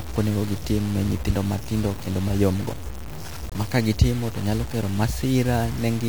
onego gitim ne nyithindo matindo kendo mayom go. Ma ka gitimo to nyalo kelo masira ne